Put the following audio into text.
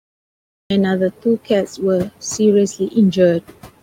another two cats were seriously injured